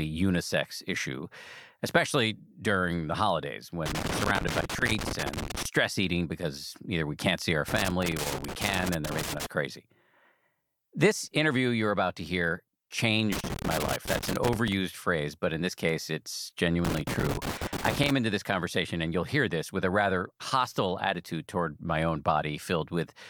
unisex issue especially during the holidays when we're surrounded by treats and stress eating because either we can't see our family or we can and they're making us crazy. This interview you're about to hear changed my life. That's an overused phrase, but in this case, it's genuinely true. I came into this conversation, and you'll hear this, with a rather hostile attitude toward my own body, filled with,